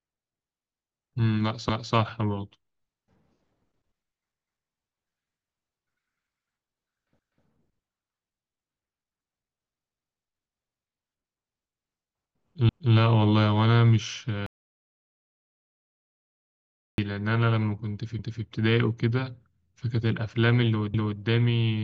امم لا صح برضه لا والله وانا مش آه، دي لان انا لما كنت في ابتدائي وكده فكانت الافلام اللي قدامي